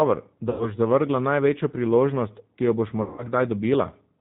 zavrgla največjo priložnost, ki jo boš kdaj dobila.